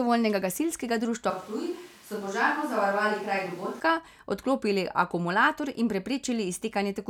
prostovoljnega gasilskega društva Ptuj so požarno zavarovali kraj dogodka, odklopili akumulator in preprečili iztekanje